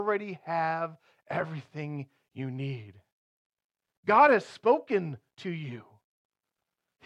already have everything you need. God has spoken to you.